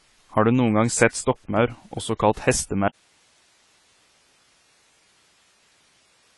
Har du noen gang sett stokkmaur, også kalt hestemaur,